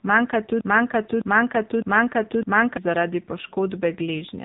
Manjka tudi zaradi poškodbe gleženja.